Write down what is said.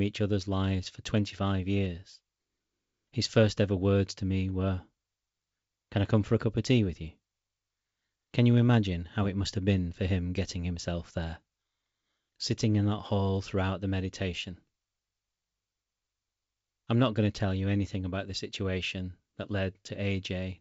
each other's lives for 25 years. His first ever words to me were, Can I come for a cup of tea with you? Can you imagine how it must have been for him getting himself there? Sitting in that hall throughout the meditation. I'm not going to tell you anything about the situation that led to AJ